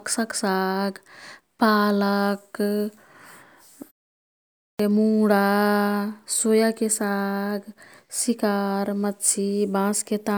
अंक्साक्साग, पालक, मुंडा, सोया के साग, सिकार, मच्छी, बाँस के